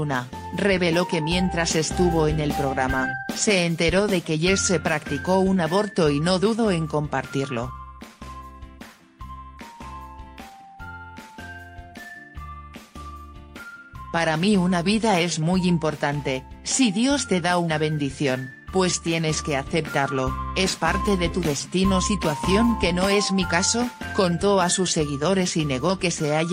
Luna, reveló que mientras estuvo en el programa, se enteró de que Jess se practicó un aborto y no dudó en compartirlo. Para mí una vida es muy importante, si Dios te da una bendición, pues tienes que aceptarlo, es parte de tu destino situación que no es mi caso, contó a sus seguidores y negó que se haya